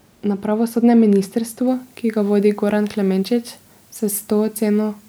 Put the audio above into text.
Na pravosodnem ministrstvu, ki ga vodi Goran Klemenčič, se s to oceno